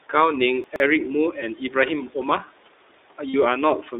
Gao Ning Eric Moo and Ibrahim Omar are you are not